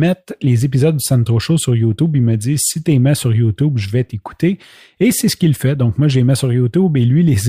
mettre les épisodes du Centro Show sur YouTube. Il m'a dit si tu les mets sur YouTube, je vais t'écouter. Et c'est ce qu'il fait. Donc, moi, j'ai les sur YouTube et lui les